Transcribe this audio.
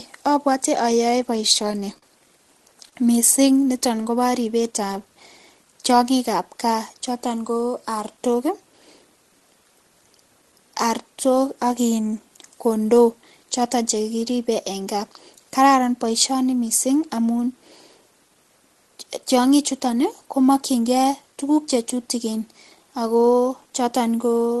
obwote oyoe boisioni missing' niton kobo ribetab tiongik ap kaa choton ko artok ii, artok ak iin kondoo choton chekiribe en kaa, Kararan boisioni missing' amun tiongichuton komokchingee tuguk chetutukin ako choton ko